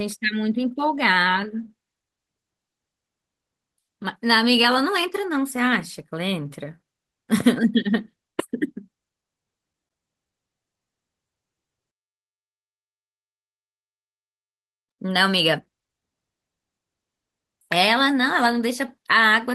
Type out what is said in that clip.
gente tá muito empolgado. Ma- Na amiga, ela não entra não, você acha que ela entra? Não, amiga, ela não, ela não deixa a água